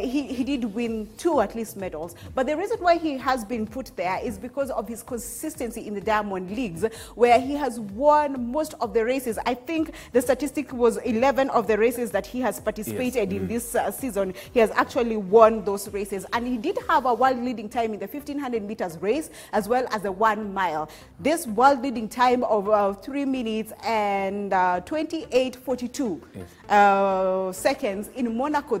he, he did win two at least medals. But the reason why he has been put there is because of his consistency in the Diamond Leagues, where he has won most of the races. I think the statistic was 11 of the races that he has participated yes. in mm. this uh, season. He has actually won those races. And he did have a world leading time in the 1500 meters race, as well as the the one mile. This world leading time of uh, 3 minutes and uh, 28.42 yes. uh, seconds in Monaco